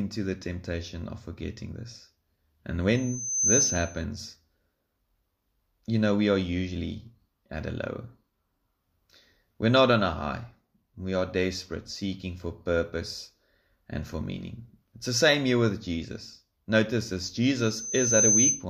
into the temptation of forgetting this. And when this happens, you know, we are usually at a low. We're not on a high. We are desperate, seeking for purpose and for meaning. It's the same here with Jesus. Notice this Jesus is at a weak